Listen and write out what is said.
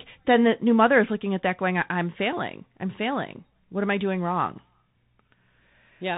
then the new mother is looking at that going, I'm failing. I'm failing. What am I doing wrong? Yeah.